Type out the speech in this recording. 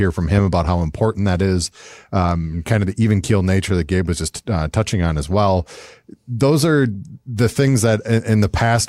hear from him about how important that is, um, kind of the even keel nature that Gabe was just uh, touching on as well. Those are the things that in, the past